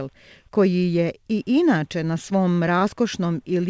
koji je i inače na svom raskošnom i